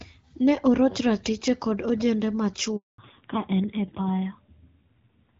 Ne oroch ratiche kod ojende ma chwo kaen epaya.